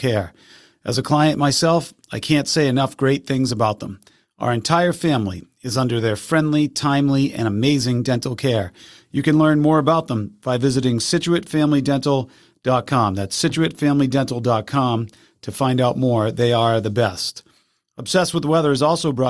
care. As a client myself, I can't say enough great things about them. Our entire family is under their friendly, timely, and amazing dental care. You can learn more about them by visiting scituatefamilydental.com. That's scituatefamilydental.com to find out more. They are the best. Obsessed with Weather is also brought